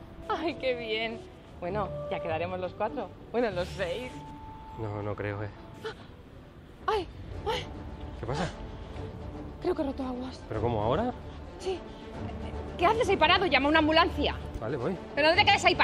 Ay, qué bien. Bueno, ya quedaremos los cuatro. Bueno, los seis. No, no creo, eh. ¡Ay! ¡Ay! ¿Qué pasa? Creo que roto aguas. ¿Pero cómo ahora? Sí. ¿Qué haces ahí parado? Llama a una ambulancia. Vale, voy. Pero dónde quedas ahí